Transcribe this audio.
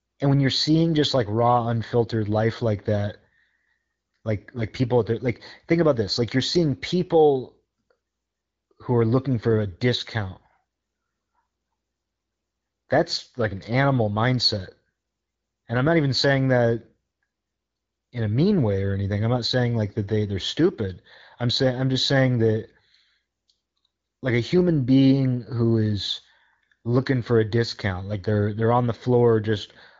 and when you're seeing just like raw unfiltered life like that like like people like think about this like you're seeing people who are looking for a discount that's like an animal mindset and i'm not even saying that in a mean way or anything i'm not saying like that they they're stupid i'm saying i'm just saying that like a human being who is looking for a discount like they're they're on the floor just